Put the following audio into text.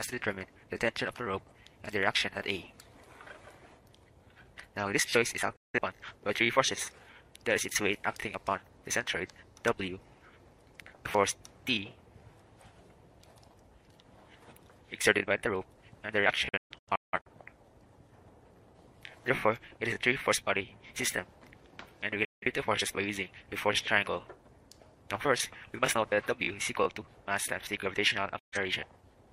to determine the tension of the rope and the reaction at A. Now, this joist is acted upon by three forces. There is its weight acting upon the centroid, W, the force T, exerted by the rope, and the reaction, R. Therefore, it is a three-force body system, and we can the forces by using the force triangle. Now first, we must note that W is equal to mass times the gravitational acceleration.